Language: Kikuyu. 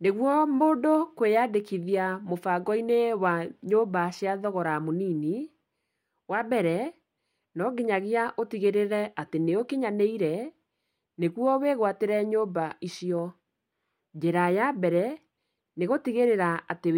Nĩguo mũndũ kwĩyandĩkithia mũbango-inĩ wa nyũmba cia thogora mũnini, wa mbere, no nginyagiia ũtigĩrĩre atĩ nĩ ũkinyanĩire, nĩguo wĩgwatĩre nyũmba icio. Njĩra ya mbere, nĩ gũtigĩrĩra atĩ